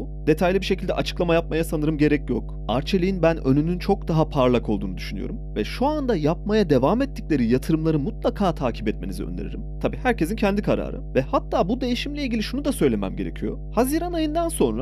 bu. Detaylı bir şekilde açıklama yapmaya sanırım gerek yok. Arçelik'in ben önünün çok daha parlak olduğunu düşünüyorum ve şu anda yapmaya devam ettikleri yatırımları mutlaka takip etmenizi öneririm. Tabi herkesin kendi kararı ve hatta bu değişimle ilgili şunu da söylemem gerekiyor. Haziran ayından sonra